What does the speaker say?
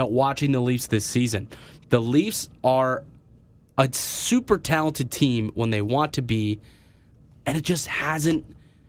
watching the Leafs this season. The Leafs are a super talented team when they want to be, and it just hasn't